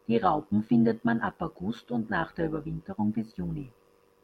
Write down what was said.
Die Raupen findet man ab August und nach der Überwinterung bis Juni.